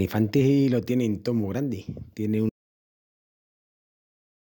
alifantis lo tienin tó mu grandi, tienin una